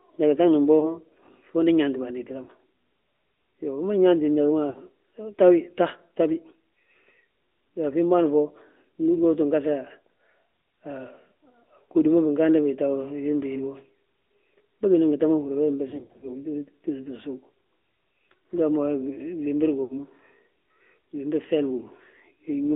bñeg ŧagnin bo, fondi nyaanti ba a liitida Iyoo, wi ma nyaanti bñeg, ta wi, bta, bta bi, iyoo, a fiin bâan fo. Ndu ugi mo uu ttin gaŧi a ghódi bingaanda bo ta wo, wiin béede wo. Bâgina ngi ta ma húri yaa wen besi bñeg bo, bi btidi btidi msów. Uhúri yaa mo we glimbir gommu, glimbir gŧeeli gommu, yóyi wi